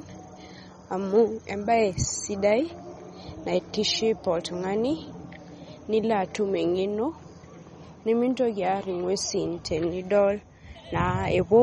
amu embae sidai naitiship oltungani nilo atum engeno nemintoki ar ingwesin tenidol na ninche epuo